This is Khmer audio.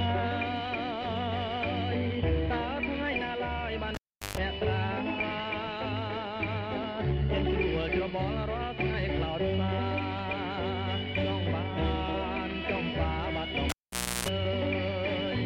យតើថ្ងៃណាឡើយបានអ្នកត្រាចិត្តព្រួយច្របល់រ